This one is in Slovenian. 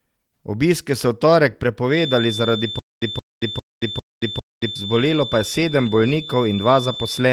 Obiske so v torek prepovedali zaradi zbolelo pa je sedem bolnikov in dva zaposlena.